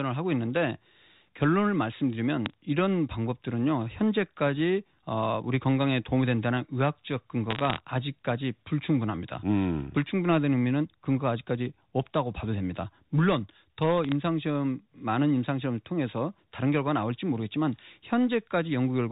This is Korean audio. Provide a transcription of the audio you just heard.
하고 있는데 결론을 말씀드리면 이런 방법들은요 현재까지 어, 우리 건강에 도움이 된다는 의학적 근거가 아직까지 불충분합니다. 음. 불충분하다는 의미는 근거가 아직까지 없다고 봐도 됩니다. 물론 더 임상시험, 많은 임상시험을 통해서 다른 결과가 나올지 모르겠지만 현재까지 연구 결과로